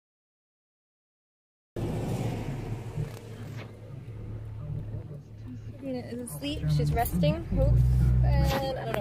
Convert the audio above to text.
stand. Sabrina is asleep, she's resting. Oops. And I don't know